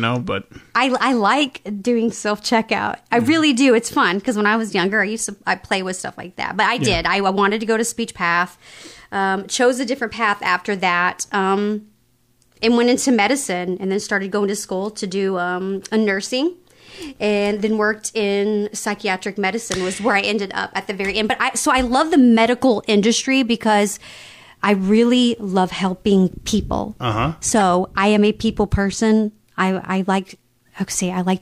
know, but I I like doing self checkout. I really do. It's fun because when I was younger, I used to I play with stuff like that. But I did. Yeah. I, I, wanted to go to speech path. Um, chose a different path after that. Um, and went into medicine and then started going to school to do um, a nursing and then worked in psychiatric medicine was where I ended up at the very end. But I so I love the medical industry because I really love helping people. Uh-huh. So I am a people person. I I like okay i like